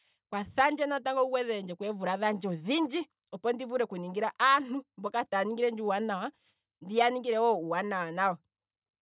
kwathandje natango wu gwedheko keemvula dhandje odhindji ndi kwathele aantu mboka taya ningilendje uuwanawa ndiya ningile wo uuwanawa nayo,